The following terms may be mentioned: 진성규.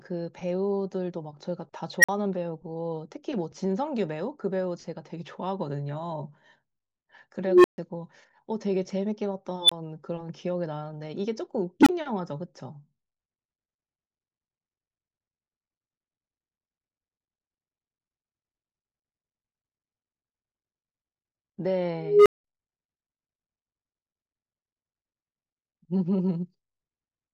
그 배우들도 막 저희가 다 좋아하는 배우고, 특히 뭐 진성규 배우? 그 배우 제가 되게 좋아하거든요. 그래가지고 어 되게 재밌게 봤던 그런 기억이 나는데 이게 조금 웃긴 영화죠, 그쵸? 네.